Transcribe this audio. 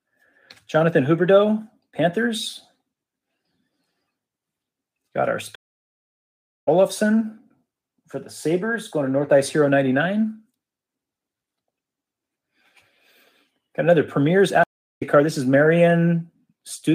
Jonathan Huberdeau, Panthers. Got our Speckle, Olofsson for the Sabres, going to North Ice Hero 99. Got another Premier's acetate card. This is Marian